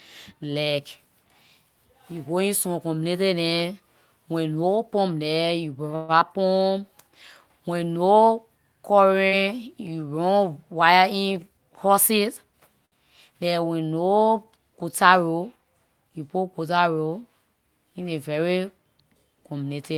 like you go in some community neh, when no pump there, you provide pump. When no current you run wire in houses, like when no coated road, you put coated road in the very community